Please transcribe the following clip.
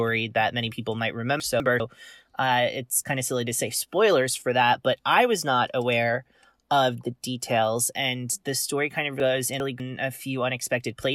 story that many people might remember. So uh, it's kind of silly to say spoilers for that, but I was not aware of the details. And the story kind of really goes in a few unexpected